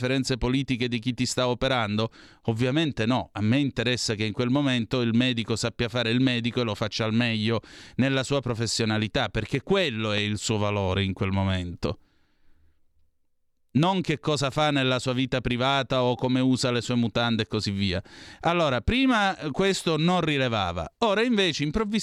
preferenze politiche di chi ti sta operando? Ovviamente no, a me interessa che in quel momento il medico sappia fare il medico e lo faccia al meglio nella sua professionalità, perché quello è il suo valore in quel momento non che cosa fa nella sua vita privata o come usa le sue mutande e così via. Allora, prima eh, questo non rilevava, ora invece improvvisamente